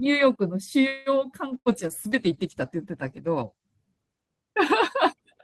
ニューヨークの主要観光地は全て行ってきたって言ってたけど、